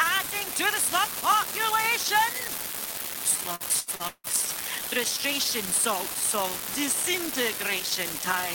adding to the slug population. Slugs, slugs, frustration, salt, salt, disintegration, time